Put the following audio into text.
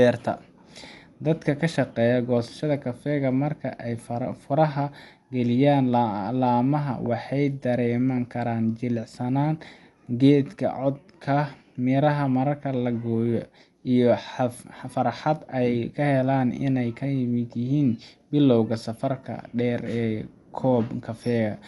beerta. Dadka ka shaqeeya goosashada kafeega, marka ay faraha geliyaan laamaha, waxay dareemaan carafka jilicsan ee geedka, codka miraha marka la gooyo, iyo farxad ay ka helaan inay ka mid yihiin bilowga safarka dheer ee koob kafeega.